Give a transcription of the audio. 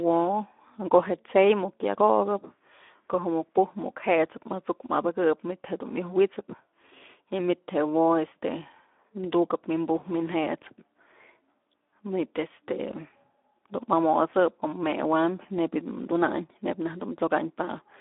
wo'o je'e t'sey muk yak okëp ko'o je'e muk puj ko'o muk jet'sëp at'suk abëkëp manytë jedun myoj wit'sëp ymyt je'e wo'o este tukëp wi'in buj wi'in jet'sëp y myt este du'u amot'sëp o mëwayn neyb jedun tunayn neyb dun najk t'sokayn pa